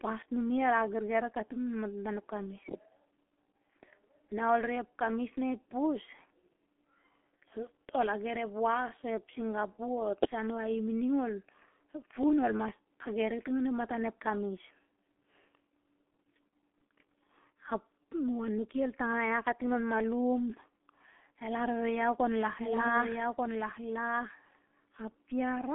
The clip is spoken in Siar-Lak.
pas anumi el ger sur e kamis. Na ol re ep kamis na i pus, ol ager ep wa'sh o ep singapu o ep sah, na u aim a ning, ep fu'n, ol mas ager i kating an matan e kamis. Ap e wowo anuki el tangnai ia kating lon malum, el arere iau kon la'h la'h. Ap ia